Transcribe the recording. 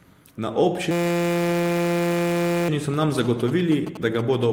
Na občini so nam zagotovili, da ga bodo